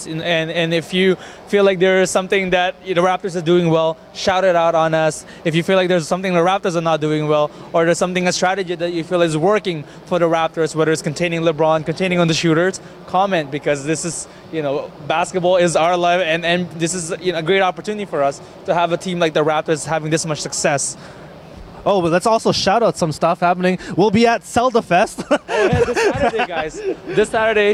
and, and and if you feel like there is something that you know Raptors are doing well, shout it out on us. If you feel like there's something the Raptors are not doing well, or there's something a strategy that you feel is working for the Raptors, whether it's containing LeBron, containing on the shooters, comment because this is you know basketball is our life and and this is you know a great opportunity for us to have a team like like the Raptors having this much success. Oh, but let's also shout out some stuff happening. We'll be at Zelda Fest. oh, yeah, this Saturday, guys. This Saturday,